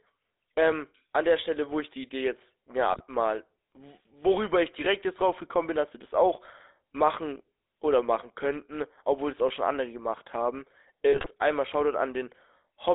ähm, an der Stelle, wo ich die Idee jetzt ja, mal, worüber ich direkt jetzt drauf gekommen bin, dass sie das auch machen oder machen könnten, obwohl es auch schon andere gemacht haben, ist einmal Shoutout an den